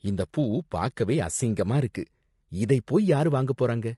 இந்தப் பூ பாக்கவே அசிங்கமா இருக்கு, இதைப் போயி யாரு வாங்கப் போறாங்க?